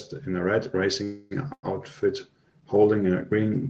in a red racing outfit holding a green